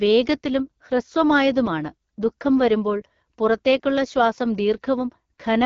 വേഗത്തിലും ഹ്രസ്വമായതുമാണ്; ദുഃഖം വരുമ്പോൾ പുറത്തേക്കുള്ള ശ്വാസം ദീർഘവും